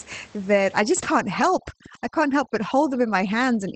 that I just can't help. I can't help but hold them in my hands and even